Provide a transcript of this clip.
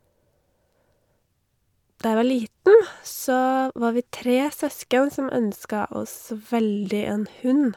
Da jeg var liten så var vi tre søsken som ønsket oss veldig en hund.